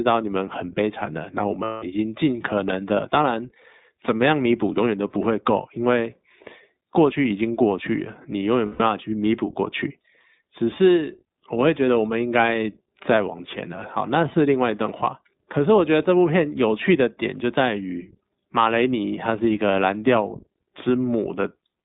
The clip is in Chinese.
道你们很悲惨了，那我们已经尽可能的，当然怎么样弥补永远都不会够，因为过去已经过去了，你永远办法去弥补过去。只是我会觉得我们应该再往前了，好，那是另外一段话。可是我觉得这部片有趣的点就在于马雷尼，他是一个蓝调之母的